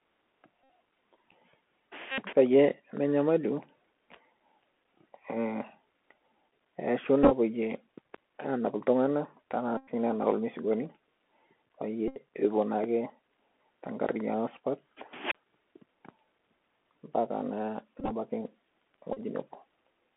payie menyamalu eeshu napoyie nanap ltunganak tanasii nanap lmisigoni payie epuo naake tenkariayano supat mpaka naa nebaki ng'oji nepotuo.